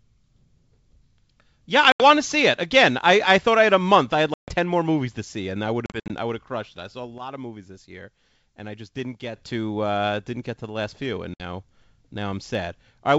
Yeah, I want to see it again. I, I thought I had a month. I had ten more movies to see, and I would have been I would have crushed it. I saw a lot of movies this year, and I just didn't get to uh, didn't get to the last few, and now now I'm sad. All right,